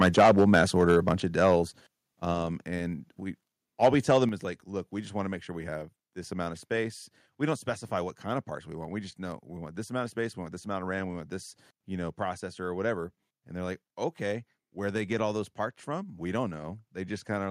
my job we'll mass order a bunch of dells um and we all we tell them is like look we just want to make sure we have this amount of space we don't specify what kind of parts we want we just know we want this amount of space we want this amount of ram we want this you know processor or whatever and they're like okay where they get all those parts from we don't know they just kind of